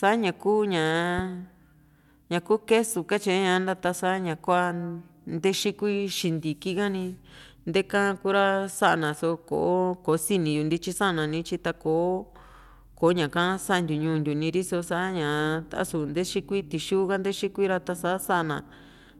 saña kuu ñaa ñaku quesu katyee ña nta tasa ña kuaa ntexikui xintiki hani nteka kura sana so ko kosini ntityi sa´nanityi ta kò´o koñaka santiu ñuu ntiu niriso só sa´ña a´su nte xikui tixuka nte xikuira sa